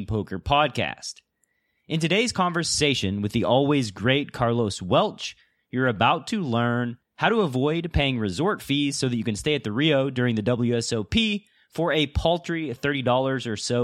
Poker podcast. In today's conversation with the always great Carlos Welch, you're about to learn how to avoid paying resort fees so that you can stay at the Rio during the WSOP for a paltry $30 or so